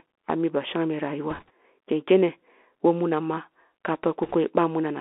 ami ba shangme rayuwa ken kene woh munam ma ka pag kol koye ъah mu nana